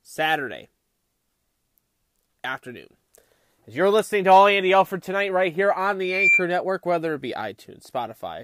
Saturday afternoon. As you're listening to all Andy Elford tonight, right here on the Anchor Network, whether it be iTunes, Spotify,